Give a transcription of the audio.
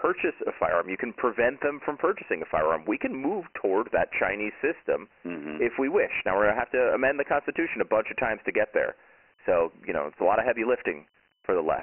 purchase a firearm. You can prevent them from purchasing a firearm. We can move toward that Chinese system mm-hmm. if we wish. Now, we're going to have to amend the Constitution a bunch of times to get there. So, you know, it's a lot of heavy lifting for the left,